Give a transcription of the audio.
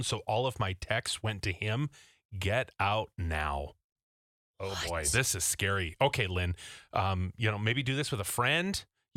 so all of my texts went to him. Get out now. Oh what? boy, this is scary. Okay, Lynn. Um, you know, maybe do this with a friend.